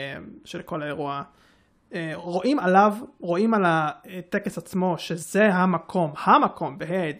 של כל האירוע, uh, רואים עליו, רואים על הטקס עצמו, שזה המקום, המקום, בה"א